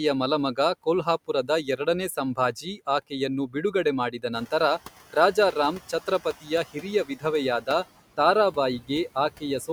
ಮಲಮಗ ಕೊಲ್ಹಾಪುರದ ಎರಡನೇ ಸಂಭಾಜಿ ಆಕೆಯನ್ನು ಬಿಡುಗಡೆ ಮಾಡಿದ ನಂತರ, ರಾಜಾರಾಮ್ ಛತ್ರಪತಿಯ ಹಿರಿಯ ವಿಧವೆಯಾದ ತಾರಾಬಾಯಿಗೆ ಆಕೆಯ